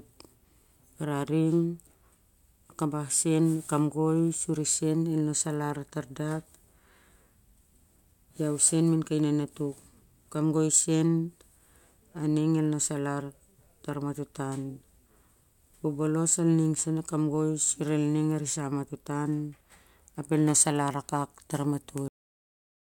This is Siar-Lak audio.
Kabah sen ep kamgoi sur i sen el nos alar tar dat, ian sen main kai nanatuk. Kamgoi sen a ning el nos alar tar matoh tan bolbol os sen al mas ning sen ep kamgoi sur el